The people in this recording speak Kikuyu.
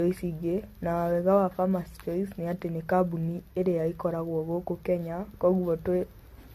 ici ingĩ na wega wa Farmer's Choice nĩ atĩ nĩ kambuni ĩrĩa ĩkoragwo gũkũ Kenya kogwo twĩ